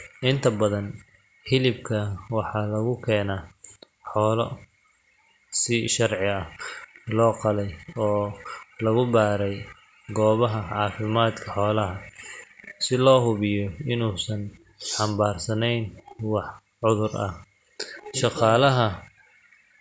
Inta badan hilibka waxaa lagu keenaa xoolo si sharci ah loo qalay oo lagu baaray goobaha caafimaadka xoolaha, si loo hubiyo inuusan xambaarsaneyn wax cudur ah. Shaqaalaha.